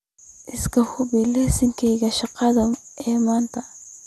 iska hubi liiskayga shaqo ee maanta